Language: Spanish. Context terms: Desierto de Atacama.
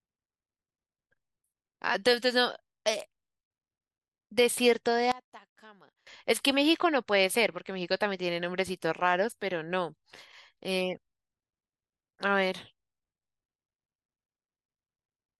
Ah, entonces, no, eh, desierto de Atacama. Es que México no puede ser, porque México también tiene nombrecitos raros, pero no. Eh, a ver.